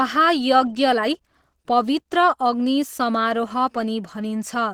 यज्ञलाई 'पवित्र अग्नि समारोह' पनि भनिन्छ।